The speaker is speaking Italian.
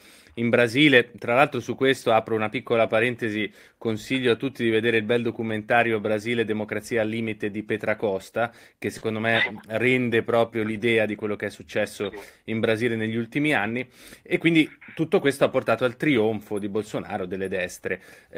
in Brasile. Tra l'altro su questo apro una piccola parentesi, consiglio a tutti di vedere il bel documentario Brasile Democrazia al limite di Petra Costa, che secondo me rende proprio l'idea di quello che è successo in Brasile negli ultimi anni e quindi tutto questo ha portato al trionfo di Bolsonaro delle destre.